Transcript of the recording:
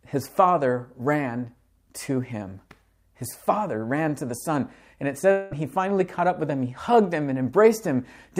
his father ran to him. His father ran to the son, and it says he finally caught up with him, he hugged him and embraced him,